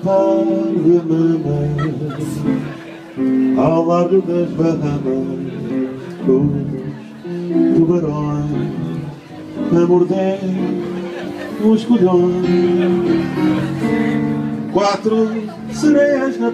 pai de mamãe, ao lado das Bahamas, os tubarões a morder os colhões. Quatro sereias na